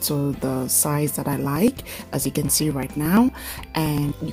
to the size that I like, as you can see right now. And you